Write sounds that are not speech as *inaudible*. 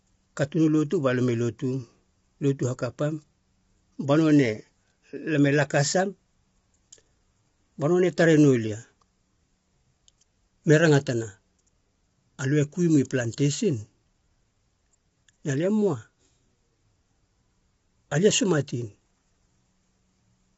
katena u lotu balam e lotum, lotu hakapan *unintelligible* ba nonei alam e lakasam ba nonei tare noulia me rangatana, alo e kui mi platesin?. Na lia, e moa, alia a sumatin,